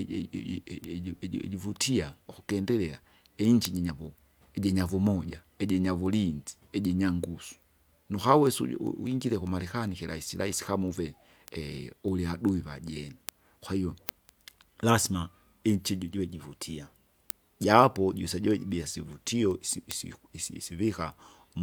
iji- iji- iji- iji- iji- iji- ijivutia, ukukindilila iinchi jinyavo, ijinyavumoja, ijinyavulinzi, ijinyangusu. Nukawese uju- u- uwingire kumarekani kirahisi rahisi kama uve iliadui vajeni. Kwahiyo, lasma iinchi iji jojivutia, jaapo juise joiji bia sivutio isi- isiuk- isi- isivika,